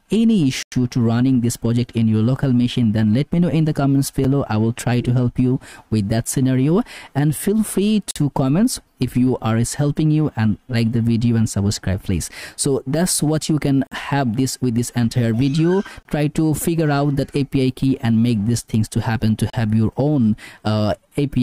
any issue to running this project in your local machine then let me know in the comments below i will try to help you with that scenario and feel free to comments if you are is helping you and like the video and subscribe please so that's what you can have this with this entire video try to figure out that api key and make these things to happen to have your own uh,